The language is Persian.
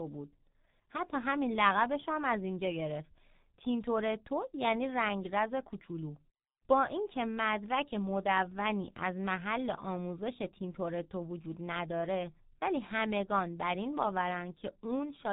بود. حتی همین لقبش هم از اینجا گرفت. تینتورتو یعنی رنگرز کوچولو. با اینکه مدرک مدونی از محل آموزش تینتورتو وجود نداره ولی همگان بر این باورن که اون